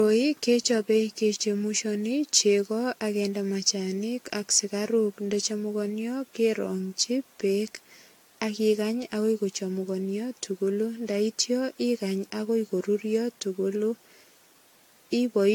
kechope kechemushani chego ak kende machanik ak sigaruk ndachumugonio kerongchi beek ak igany agoi kochumuganio tugulu. Ndaityo igany agoi korurio tugulu,